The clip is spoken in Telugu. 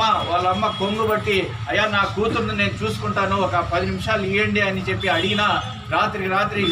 వాళ్ళ అమ్మ కొంగు బట్టి అయ్యా నా కూతుర్ని నేను చూసుకుంటాను ఒక పది నిమిషాలు ఇవ్వండి అని చెప్పి అడిగినా రాత్రికి రాత్రి